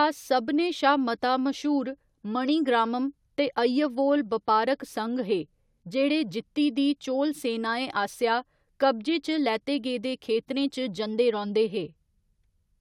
सभनें शा मता मश्हूर मणिग्रामम् ते अय्यवोल बपारक संघ हे जेह्‌‌ड़े जित्ती दी चोल सेनाएं आस्सेआ कब्जे च लैते गेदे खेतरें च जंदे रौंह्दे हे।